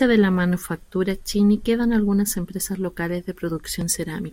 de la manufactura Chini queda en algunas empresas locales de producción cerámica.